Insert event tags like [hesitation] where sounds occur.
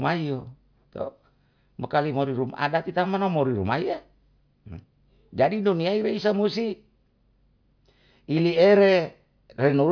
rumai [unintelligible] [hesitation] mo kalu mori ruma adati ta mana mori rumaiya. [hesitation] jadi duniyai re isa musti ili ere re no